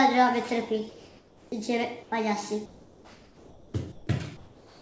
dobbiamo mettere qui, insieme agli assi.